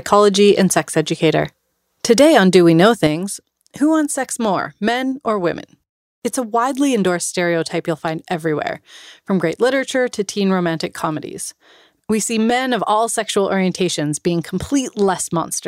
psychology and sex educator. Today on Do We Know Things, who wants sex more, men or women? It's a widely endorsed stereotype you'll find everywhere, from great literature to teen romantic comedies. We see men of all sexual orientations being complete less monsters